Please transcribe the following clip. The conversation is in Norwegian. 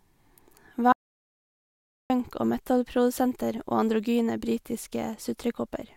Hva punk- og metalprodusenter og androgyne britiske sutrekopper?